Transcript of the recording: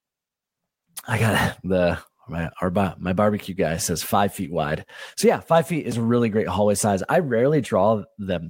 I got the my our my barbecue guy says five feet wide. So yeah, five feet is a really great hallway size. I rarely draw them